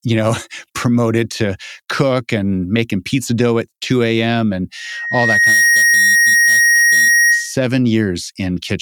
you know, promoted to cook and making pizza dough at 2 a.m. and all that kind of stuff. And I've spent seven years in